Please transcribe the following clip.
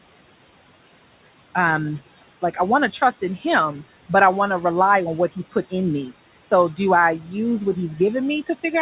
um, like I want to trust in him, but I want to rely on what he's put in me. So do I use what he's given me to figure